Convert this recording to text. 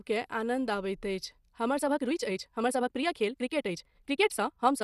आनन्द अबैत अछि, हमरसभक रुचि अछि, हमरसभक प्रिय खेल क्रिकेट अछि, क्रिकेटसंँ हमसभ